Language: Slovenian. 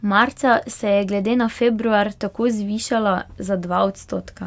Marca se je glede na februar tako zvišala za dva odstotka.